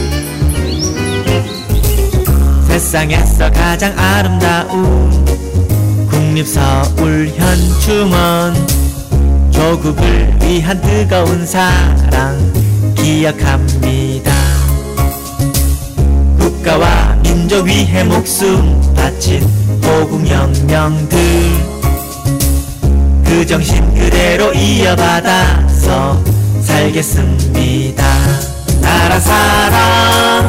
세상에서 가장 아름다운 국립서울 현충원 조국을 위한 뜨거운 사랑 기억합니다. 국가와 민족 위해 목숨 바친 호국영령들 그 정신 그대로 이어받아서 살겠습니다 나라 사랑